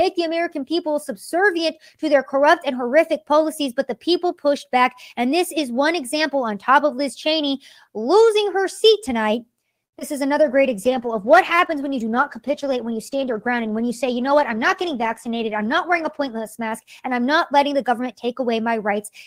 make the American people subservient to their corrupt and horrific policies, but the people pushed back. And this is one example, on top of Liz Cheney losing her seat tonight this is another great example of what happens when you do not capitulate, when you stand your ground, and when you say, you know what, I'm not getting vaccinated, I'm not wearing a pointless mask, and I'm not letting the government take away my rights